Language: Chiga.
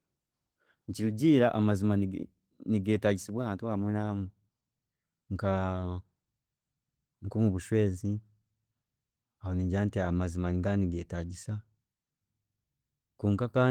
nikirugiirira, amazima nigetaagisa ahantu ahamwe nobumwe nka- nka nkomubushweezi aho ningira nti amazima nigaba nigeetaagisa kwonka